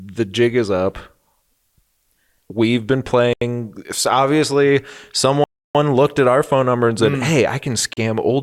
the jig is up. We've been playing. Obviously, someone looked at our phone number and said, mm. "Hey, I can scam old